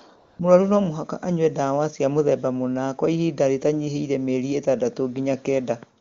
Mũrũaru no mũhaka anyue ndawa cia mũthemba mũna kwa ihinda rĩtanyihĩire mĩeri ĩtandatũ nginya kenda,